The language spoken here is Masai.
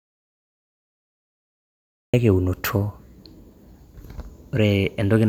elelek eunoto, ore entoki